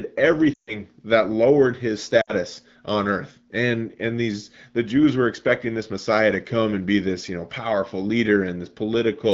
everything that lowered his status on earth and and these the jews were expecting this messiah to come and be this you know powerful leader and this political